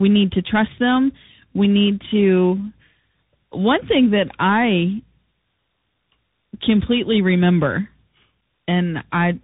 we need to trust them. We need to. One thing that I completely remember, and I